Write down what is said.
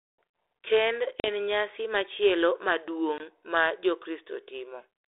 Kend en nyasi machielo maduong’ ma Jokristo timo, .